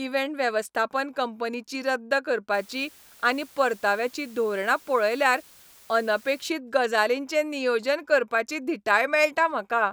Event वेवस्थापन कंपनीची रद्द करपाची आनी परताव्याची धोरणां पळयल्यार अनपेक्षीत गजालींचें नियोजन करपाची धिटाय मेळटा म्हाका.